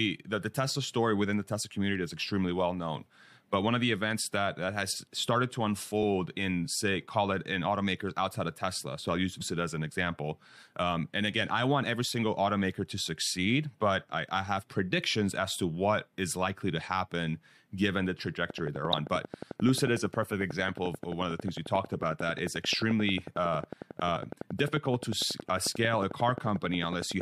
we, the, the Tesla story within the Tesla community is extremely well known. But one of the events that, that has started to unfold in, say, call it in automakers outside of Tesla. So I'll use Lucid as an example. Um, and again, I want every single automaker to succeed, but I, I have predictions as to what is likely to happen given the trajectory they're on. But Lucid is a perfect example of one of the things you talked about that is extremely uh, uh, difficult to uh, scale a car company unless you